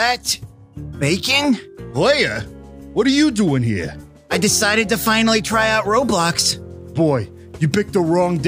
that bacon? Leia, what are you doing here? I decided to finally try out Roblox. Boy, you picked the wrong